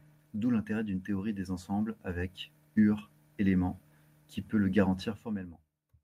D'où l'intérêt d'une théorie des ensembles avec ur-elements qui peut le garantir formellement.